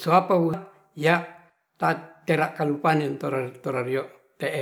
suapawu-suapa ya' ta tera kalu panen tora-torario te'e